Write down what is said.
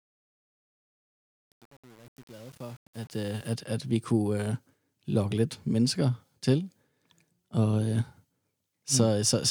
som der gjorde det, så, så det var vi jo rigtig glade for, at, øh, at, at vi kunne øh, lokke lidt mennesker til og, øh, så, mm. så, så, så